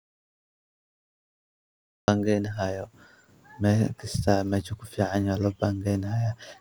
baan gaynahayo. Ma kasta ma joo ku fiicno loo baan gaynahay.